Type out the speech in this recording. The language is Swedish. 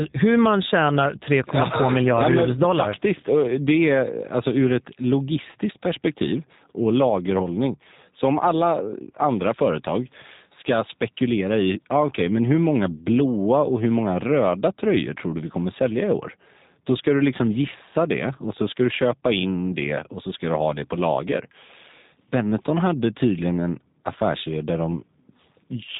hur man tjänar 3,2 miljarder ja, US-dollar. Faktiskt. Det är alltså ur ett logistiskt perspektiv och lagerhållning. Som alla andra företag ska spekulera i, ja, okej, okay, men hur många blåa och hur många röda tröjor tror du vi kommer sälja i år? Då ska du liksom gissa det och så ska du köpa in det och så ska du ha det på lager. Benetton hade tydligen en affärsidé där de,